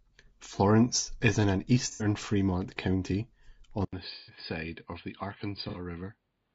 Florence is in eastern Fremont County, on the south side of the Arkansas River.